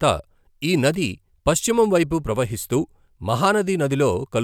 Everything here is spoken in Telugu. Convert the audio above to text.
ఈ నది పశ్చిమం వైపు ప్రవహిస్తూ మహానది నదిలో